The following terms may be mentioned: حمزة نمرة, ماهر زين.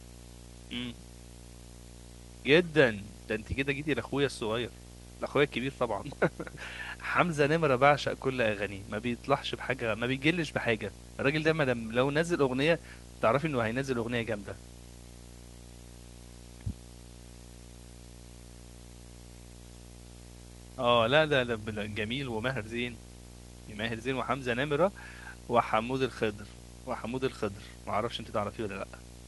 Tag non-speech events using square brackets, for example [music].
جدا ده انت كده جيتي لاخويا الصغير لاخويا الكبير طبعا [laughs] حمزة نمرة بعشق كل اغانيه ما بيطلعش بحاجة ما بيجلش بحاجة الراجل ده ما لم- لو نزل اغنية تعرفي انه هينزل اغنية جامدة اه لا لا لا بلا- جميل وماهر زين ماهر زين وحمزة نمرة وحمود الخضر وحمود الخضر ما اعرفش انت تعرفيه ولا لا